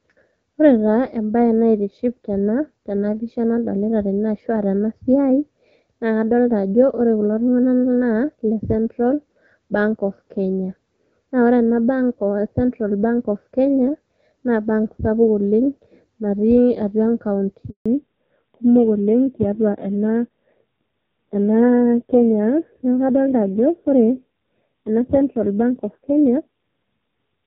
ore taa embae naaitiship tena pisha nadolita tene ashua tenasiai, naa kadolita ajo ore kulo tung'anak naa ile central bank of kenya naa ore ena bank , central bank of kenya naa embeki sapuk oleng' nattii atua inkauntini kumok oleng' tiatua ena Kenya ang' neaku kadolita ajo ore ena [centra bank of kenya